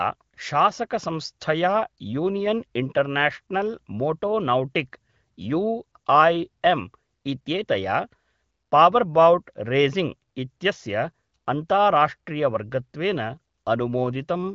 शासकसंस्थया Union International Motonautique UIM इत्येतया powerboat racing इत्यस्य अन्ताराष्ट्रियवर्गत्वेन अनुमोदितम्